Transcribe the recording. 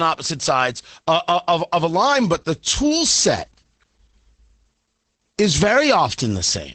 opposite sides uh, uh, of, of a line, but the tool set is very often the same.